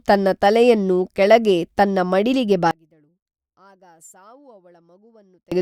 ತನ್ನ ತಲೆಯನ್ನು ಕೆಳಗೆ ತನ್ನ ಮಡಿಲಿಗೆ ಬಾಗಿದಳು. ಆಗ ಸಾವು ಅವಳ ಮಗುವನ್ನು